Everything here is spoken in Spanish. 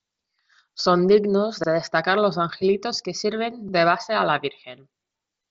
Son dignos de destacar los angelitos que sirven de base a la Virgen.